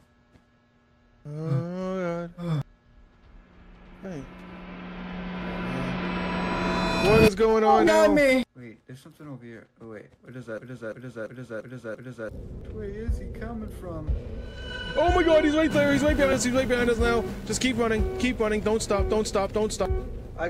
Oh god. hey. What is going on got me. Wait, there's something over here. Oh wait, what does that Where is he coming from? Oh my god, he's right there. He's right behind us. He's right behind us now. Just keep running. Keep running. Don't stop. Don't stop. Don't stop. I